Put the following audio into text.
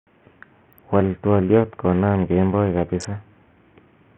wal twolyot konam kemboi kabiza